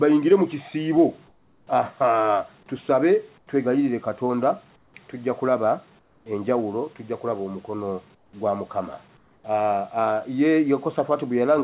bayingire mu kisiibo aha tusabe twegayirire katonda tujja kulaba enjawulo tujja kulaba omukono gwa mukama ah, ah, ye yekosafati bwe yalangirira